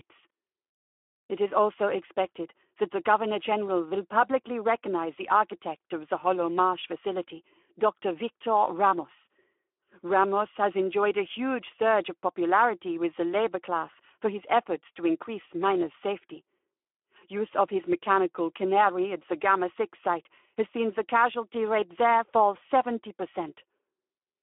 sites. It is also expected that the Governor General will publicly recognize the architect of the Hollow Marsh facility, Dr. Victor Ramos. Ramos has enjoyed a huge surge of popularity with the labor class for his efforts to increase miners' safety. Use of his mechanical canary at the Gamma 6 site has seen the casualty rate there fall 70%.